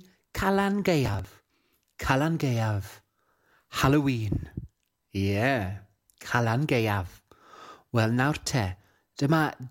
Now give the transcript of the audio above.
Calan Gaeaf. Calan Gaeaf. Halloween. Ie, yeah, Calan Gaeaf. Wel, nawr te, dyma